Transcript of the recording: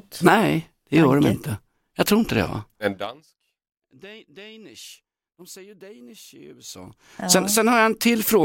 Nej, det gör Tanke. de inte. Jag tror inte det va? En dansk? Da Danish. De säger ju Danish i USA. Ja. Sen, sen, har jag en till fråga